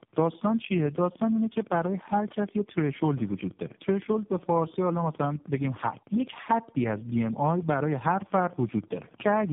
داستان چیه داستان اینه که برای هر کس یه ترشولدی وجود داره ترشولد به فارسی حالا مثلا بگیم حد یک حدی از بی ام آی برای هر فرد وجود داره که اگه